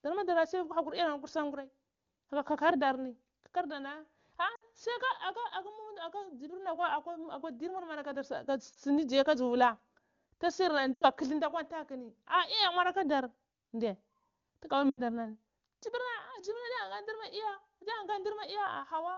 ɗar ma darasiya kakwir iyar nheh atewi sangurai ka ka kaharɗarni kakardar siya ka dza dzi yai dzi ndi akwa dir yar yre dziye ka dzi wula tusu tugo kuba kwan takuni a iya ya muara kodar ndiye tuga wul madarna ni ndiza dza ndiya ngandir mai iya ah hauwa